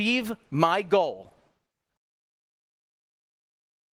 achieve my goal.